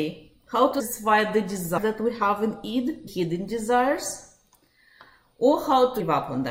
how to satisfy the desires that we have in id, hidden desires, or how to give up on